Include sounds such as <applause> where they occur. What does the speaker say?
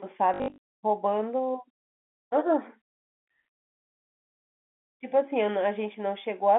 sabe? Roubando. <laughs> Tipo assim, eu não- a gente não chegou a